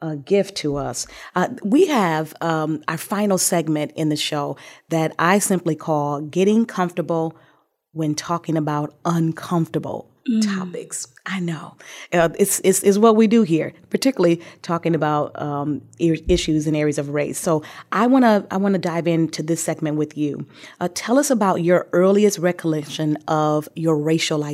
A gift to us. Uh, we have um, our final segment in the show that I simply call Getting Comfortable When Talking About Uncomfortable mm. Topics. I know. Uh, it's, it's, it's, what we do here, particularly talking about um, issues in areas of race. So I want to I wanna dive into this segment with you. Uh, tell us about your earliest recollection of your racial